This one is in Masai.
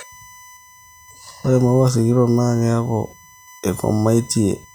ore maua sikiton naa keeku eikomaitie